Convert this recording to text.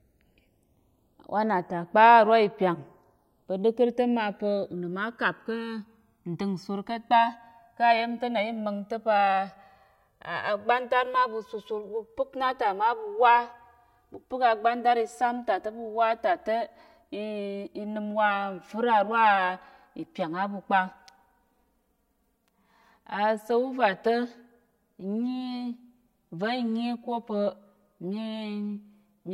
Wanata kpa arwa ipyang pa̱ ɗəkər tə mapa̱ unəm akap ka̱ ndingsur ka̱tkpa kayem təna imengtə pa abantar maɓu susur ɓu pəkna tama ɓuwa ɓupək abantar isam tate ɓuwa tatə inim wa nfir arwa a ipyang aɓu kpa. asawu vatə nyi va̱ nyi kopa̱ mi